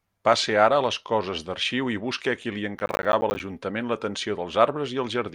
Passe ara a les coses d'arxiu i busque a qui li encarregava l'ajuntament l'atenció dels arbres i els